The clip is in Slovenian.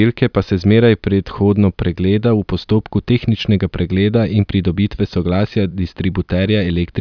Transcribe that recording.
številke pa se zmeraj predhodno pregleda v postopku tehničnega pregleda in pridobitve soglasja distributerja